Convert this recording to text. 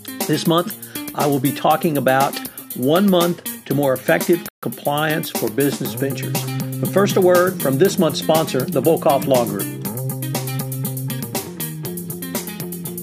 This month, I will be talking about one month to more effective compliance for business ventures. But first, a word from this month's sponsor, the Volkov Law Group.